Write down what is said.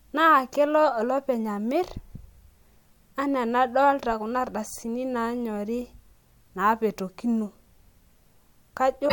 nakelo olopeny amir ana anadolta kuna ardasini nanyori napetokino kajo